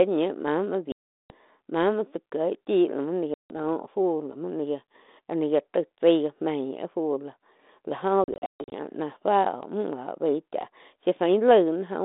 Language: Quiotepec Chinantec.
ñiu máh muo máh muo tsá kieg chi no fu áh ni gá taih chaí áh fu loh láh jo gi aíg óh fá oh múh oh baih cháh si fain laig ni